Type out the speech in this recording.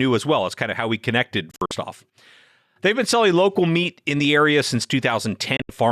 knew as well. It's kind of how we connected, first off. They've been selling local meat in the area since 2010 at